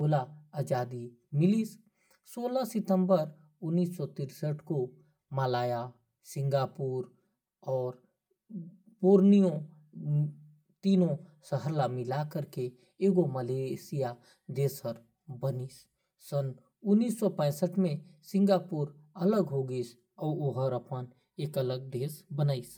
Malaysia के इतिहास ले जुड़े कतकोन बिसेस बात । मलेशिया के प्रायद्वीपीय भाग ल फेडरेशन मलाया के नाम ले इकतीस अगस्त उन्नीसौ शान्तवन के आजादी मिले रिहिस। बछर उन्नीस सौ तिरसठ म मलाया, सिंगापुर, अउ बोर्नियो ह सामिल होके मलेशिया बनाय रिहीन। बछर उन्नीस सौ पैंसठ म सिंगापुर मलेशिया ले अलग होके स्वतंत्र होगे रिहीस।